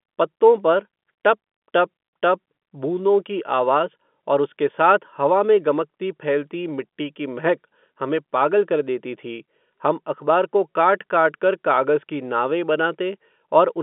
पत्तों पर, टप टप टप, बूंदों की आवाज़, और उसके साथ, हवा में गमकती फैलती मिट्टी की महक, हमें पागल कर देती थी, हम अख़बार को काट काट कर, कागज़ की नावें बनाते, और उन्हें